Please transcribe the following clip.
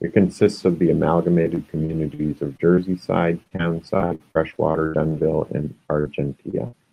It consists of the amalgamated communities of Jerseyside, Townside, Freshwater, Dunville and Argentia.